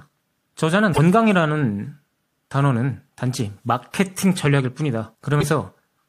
저자는 건강이라는 단어는 단지 마케팅 전략일 뿐이다. 그러면서